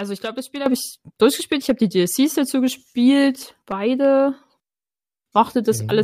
also ich glaube, das Spiel habe ich durchgespielt. Ich habe die DLCs dazu gespielt, beide. Mochte das mhm.